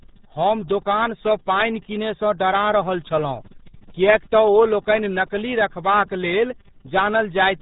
हम दोकानसँ पानि कीनयसँ डरा रहल छलहुँ किएक तँ ओलोकनि नकली रखबा क लेल जानल जाइत